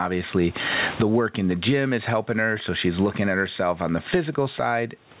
obviously, the work in the gym is helping her, so she's looking at herself on the physical side